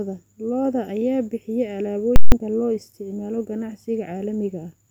lo'da ayaa bixiya alaabooyinka loo isticmaalo ganacsiga caalamiga ah.